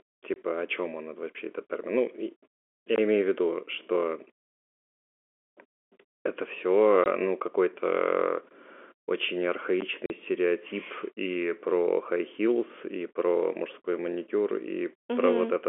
типа, о чем он вообще, этот термин. Ну, я имею в виду, что это все, ну, какой-то очень архаичный стереотип и про high heels, и про мужской маникюр, и угу. про вот это